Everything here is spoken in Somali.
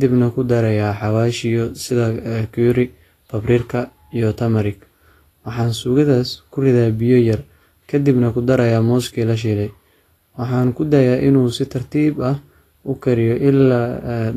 kadinah kidarah xawaysha sitha bakeera ebriqa iyo taamoos, wax sugathasi kurithaya biya yar kadinah kudaraya mosska lashelay, wax kudaraya in si taartib aah kikariyoh ila